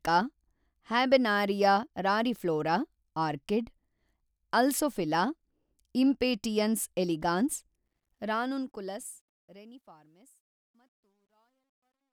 Habenaria rariflora (orchid), Alsophila, Impatiens elegans, Ranunculus reniformis ಮತ್ತು royal ಫರ್ನ್‌ಗಳು